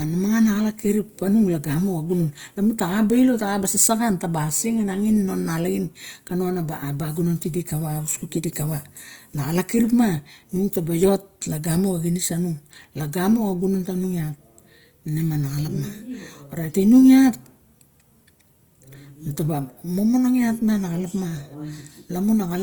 mangan a xalap kirip panung lagamo xa gunon lamun taxa ba ilo ma sasaxan ma seng nangim ka no a baguno e kawa ausuk kidi kawa na xalap kirip ma nu taba oiot hagano xa xinis sanung lagamo xa nunon tanung iat nema na xalap ma orait inung iat nu taba monong mu iat ana xalap ma lamun a